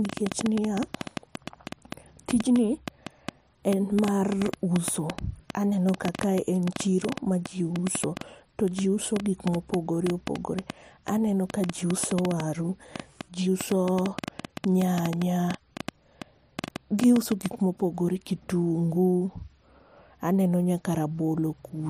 nikech niya, tijni en mar uso. Aneno ka kae en chiro ma ji uso. To jiuso gik ma opogore opogore. Aneno ka jiuso waru, ji uso nyanya, giuso gik mopogore kitungu, aneno nyaka rabolo